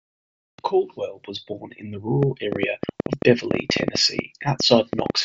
Caldwell was born in the rural area of Beverly, Tennessee, outside Knoxville.